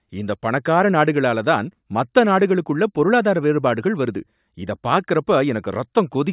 இந்தப் பணக்கார நாடுங்களால தான் மத்த நாடுகளுக்குள்ள பொருளாதார வேறுபாடுகள் வருது, இத பார்க்கறப்ப எனக்கு ரத்தம்